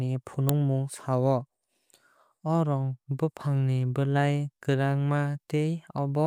ni phunugmung sa o. O rong bwfangni bwlai kwraima tei abo